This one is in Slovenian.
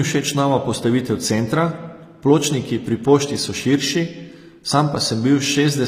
všeč nova postavitev centra, pločniki pri pošti so širši, sam pa sem bil šestdeset